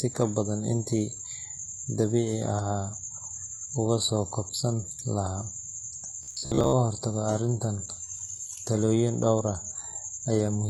si ka badan intii dabiici ahaan uga soo kabsan lahaa. Si looga hortago arrintan, tallaabooyin dhowr ah ayaa